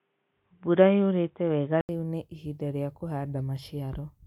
Mbura yuurĩĩtĩ wega rĩu nĩ ihinda rĩa kũhaanda maciaro.